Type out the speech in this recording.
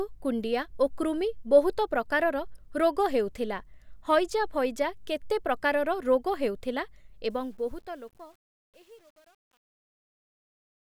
କୁଣ୍ଡିଆ ଓ କୃମି ବହୁତ ପ୍ରକାରର ରୋଗ ହେଉଥିଲା, ହଇଜା-ଫଇଜା କେତେ ପ୍ରକାରର ରୋଗ ହେଉଥିଲା ଏବଂ ବହୁତ ଲୋକ ଏହି ରୋଗର ସମ୍ମୁଖୀନ ହୋଇ ମୃତ୍ୟୁ